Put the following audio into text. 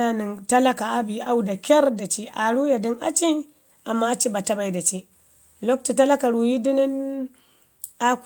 nən talaka aa bi au dakerr daci, aa ruuya dən aci amman aci bata bai da ci, lakwtu talaka ruuyu du nən aa